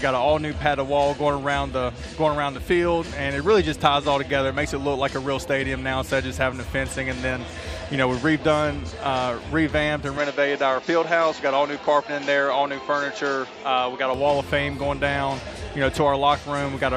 got an all-new padded wall going around the going around the field, and it really just ties all together. It makes it look like a real stadium now instead of just having the fencing. And then, you know, we've redone, uh, revamped, and renovated our field house. We got all new carpet in there, all new furniture. Uh, we got a wall of fame going down you know, to our locker room. We got our